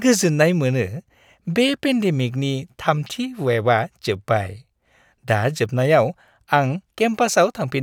गोजोन्नाय मोनो बे पेन्डेमिकनि थामथि वेबआ जोबबाय। दा जोबनायाव आं केम्पासाव थांफिननो